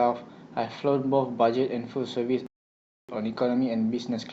I've flown both budget and full service on economy and business